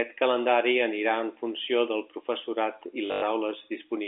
calendari anirà en funció del professorat i les aules